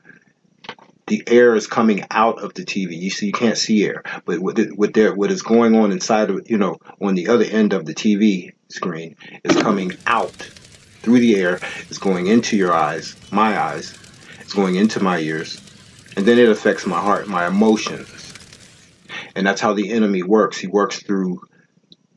The air is coming out of the TV. You see, you can't see air, but with the, what, what is going on inside of you know on the other end of the TV screen is coming out through the air. is going into your eyes, my eyes. It's going into my ears. And then it affects my heart, my emotions. And that's how the enemy works. He works through